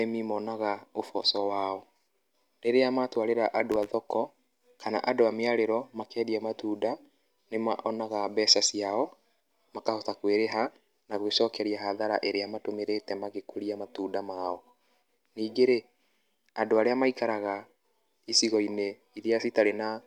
arĩmi mũnoga ũboco wao rĩrĩa matwarĩra andũ a thoko kana andũ amĩarĩro makĩendia matunda, nĩ monaga mbeca ciao makahota kwĩrĩha na gwĩcokeria hathara ĩrĩa matũmĩrĩte magĩkũria matunda mao, ningĩ rĩ andũ maikaraga icigo-inĩ iria itarĩ na